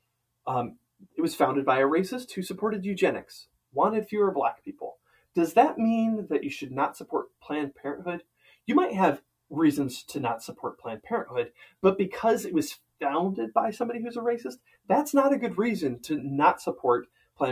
Um, it was founded by a racist who supported eugenics, wanted fewer black people. Does that mean that you should not support Planned Parenthood? You might have reasons to not support Planned Parenthood, but because it was founded by somebody who's a racist, that's not a good reason to not support Planned